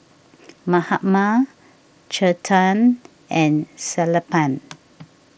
Mahatma Chetan and Sellapan